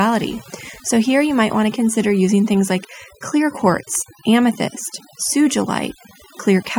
So here you might want to consider using things like clear quartz, amethyst, sugilite, clear